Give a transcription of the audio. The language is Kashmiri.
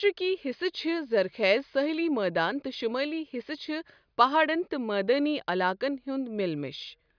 مشرقی حصہٕ چھِ زَرخیز سٲحلی مٲدان تہٕ شُمٲلی حصہٕ چھِ پہاڑن تہٕ مٲدانی علاقن ہُنٛد مِل مِش۔